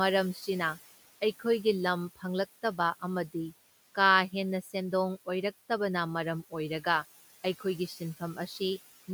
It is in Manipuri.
ꯃꯔꯝꯁꯤꯅ ꯑꯩꯈꯣꯏꯒꯤ ꯂꯝ ꯐꯪꯂꯛꯇꯕ ꯑꯃꯗꯤ ꯀꯥ ꯍꯦꯟꯅ ꯁꯦꯟꯗꯣꯡ ꯑꯣꯏꯔꯛꯇꯕꯅ ꯃꯔꯝ ꯑꯣꯏꯔꯒ ꯑꯩꯈꯣꯏꯒꯤ ꯁꯤꯟꯐꯝ ꯑꯁꯤ